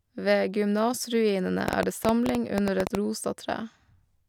Ved gymnasruinene er det samling under et rosa tre.